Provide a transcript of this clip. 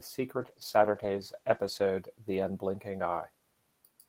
Secret Saturdays" episode "The Unblinking Eye.